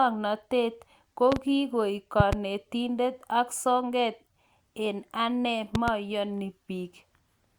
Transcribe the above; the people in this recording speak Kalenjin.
ko kigoek kanetindet ak sokeet en anee meyoni biik.